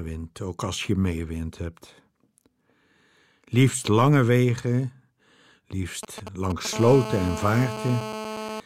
tegenwind, ook als je meewind hebt. Liefst lange wegen, liefst langs sloten en vaarten.